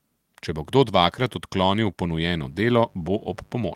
Če bo kdo dvakrat odklonil ponujeno delo, bo ob pomoč.